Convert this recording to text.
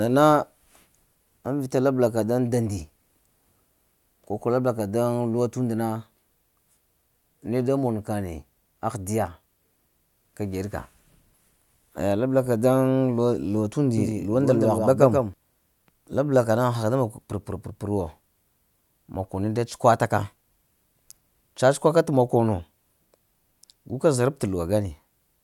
Nana ŋ vita labla ka daŋ daŋdi, kokuwa labla ka daŋ luwa t'und na, ne da mon ka ne, ahdiya ka geɗ ka, aya labla ka daŋ luwa t'und luwunda luwagh bew kam, labla ka na, ha ka da mog per-pər-pər wo makone da cukwa ta ka, tsacuka ka t’ makono gu ka zərab t’ luwa ŋgane